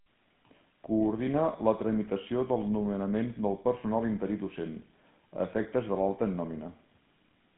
Coordina la tramitació del nomenament del personal interí docent, a efectes de l'alta en nòmina.